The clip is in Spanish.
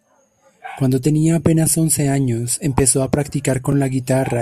Cuando tenía apenas once años, empezó a practicar con la guitarra